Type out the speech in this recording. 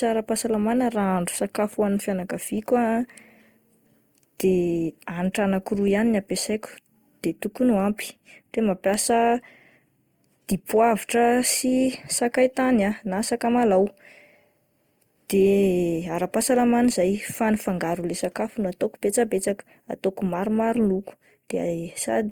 aram-pahasalamana raha ahandro sakafo hoan'ny fianakaviako aho ah, de hanitra ankiroa ihany no ampiasaiko de tokony ho ampy, ohatra hoe mampiasa dipoavatra sy sakay tany aho na sakamalaho, de aram-pahasalamana izay fa ny fangaron'ilay sakafo no ataoko betsabetsaka, ataoko maromaro loko de sady